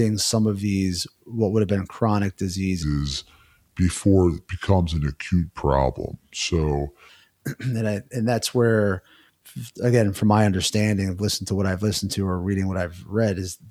some of these, what would have been chronic diseases before it becomes an acute problem. So, and, I, and that's where again, from my understanding of listening to what I've listened to or reading what I've read, is